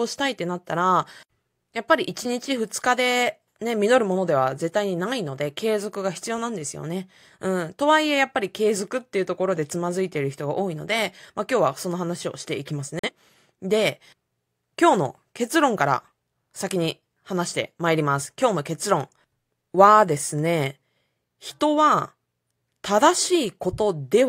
したいってなったらやっぱり1日2日でね、実るものでは絶対にないので継続が必要なんですよね。うん、とはいえやっぱり継続っていうところでつまずいている人が多いので、まあ、今日はその話をしていきますね。で今日の結論から先に話してまいります。今日の結論はですね人は正しいことで